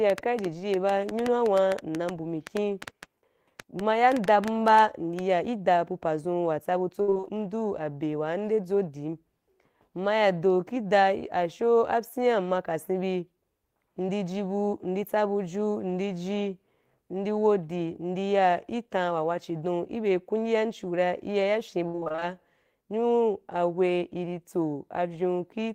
jia kai i jiji ye ba nyunu a hua nna mpu mikim mma ya da dumba indi ya da bu pa zun in ya tsa butso ndu abe wa nde tso dim mma ya do ki da ashou byan ma ka sen bi ndi yi abu indi tsa abuju indi ji indi wodi ndi ya ki tam wa wa chidon ki bya kungiya wa i chiu ra i ya i ya fyen wa nyunu a hweh i di tso avyou